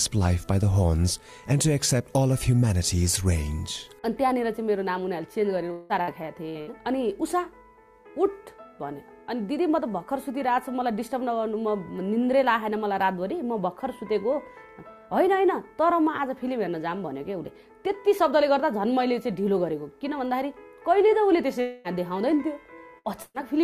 life by the horns and to accept all of humanity's range? अनि त्यहाँनिर चाहिँ मेरो नाम उनीहरूले चेन्ज गरेर राखेका थिए अनि उषा उठ भने अनि दिदी म त भर्खर सुतिरहेको छु मलाई डिस्टर्ब नगर्नु म निन्द्रै लाएन मलाई रातभरि म भर्खर सुतेको होइन होइन तर म आज फिल्म हेर्न जाम भन्यो क्या उसले त्यति शब्दले गर्दा झन् मैले चाहिँ ढिलो गरेको किन भन्दाखेरि कहिले त उसले त्यसरी देखाउँदैन थियो अचानक फिल्म